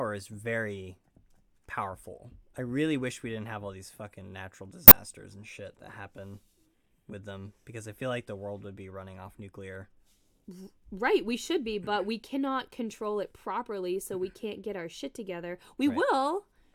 is very powerful. I really wish we didn't have all these fucking natural disasters and shit that happen with them, because I feel like the world would be running off nuclear Right, we should be, but we cannot control it properly, so we can't get our shit together. We right. will